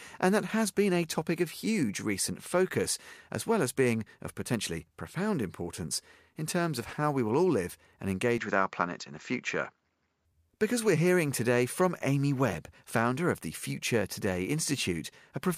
and that has been a topic of huge recent focus, as well as being of potentially profound importance in terms of how we will all live and engage with our planet in the future. Because we're hearing today from Amy Webb, founder of the Future Today Institute, a